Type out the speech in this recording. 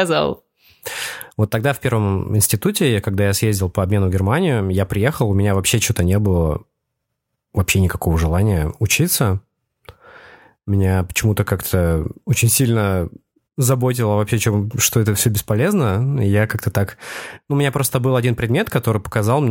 сказал. Вот тогда в первом институте, когда я съездил по обмену в Германию, я приехал, у меня вообще что-то не было, вообще никакого желания учиться. Меня почему-то как-то очень сильно заботило вообще, чем, что это все бесполезно. Я как-то так... Ну, у меня просто был один предмет, который показал